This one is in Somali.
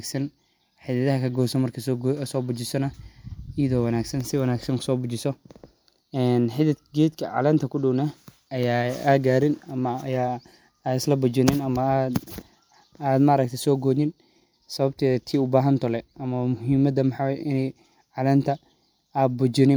wanagsan xidhidhaxa kagoyso, marki sobujisnaa, idho wanagsan si wanagsan kusobujiso, enn xidhidh qedka calenta kudownax, adh garin, ama yaa islabujinin ama adh maarakte sogoynin, sawabte tii ubaxantoxoo lee ama muxiimadha maxa waye ini calenta abujinin